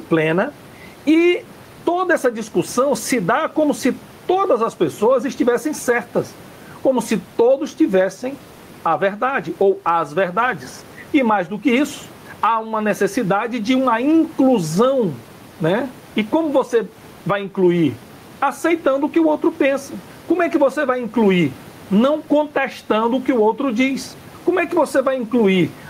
plena e toda essa discussão se dá como se todas as pessoas estivessem certas, como se todos tivessem a verdade ou as verdades. E mais do que isso, há uma necessidade de uma inclusão, né? E como você vai incluir? Aceitando o que o outro pensa. Como é que você vai incluir? Não contestando o que o outro diz. Como é que você vai incluir?